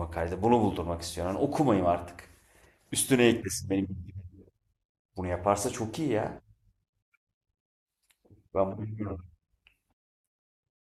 makalede? Bunu buldurmak istiyorum. Yani okumayayım artık. Üstüne eklesin benim bildiğim. Bunu yaparsa çok iyi ya. Ben bunu bilmiyorum.